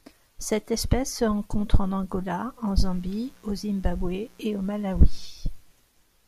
Cette espèce se rencontre en Angola, en Zambie, au Zimbabwe et au Malawi.